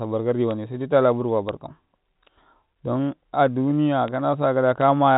sabarka riwa ne se ɗ ai tala burba sabarka riwane se ɗ ai tala burba bar kau ɗ on aduniya kana saka ka ɗ a kama